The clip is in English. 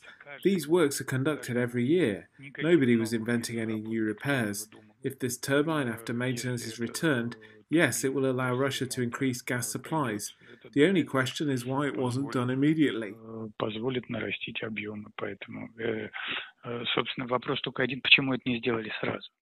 These works are conducted every year. Nobody was inventing any new repairs. If this turbine after maintenance is returned, yes, it will allow Russia to increase gas supplies. The only question is why it wasn't done immediately. Э, э, собственно, вопрос только один: почему это не сделали сразу?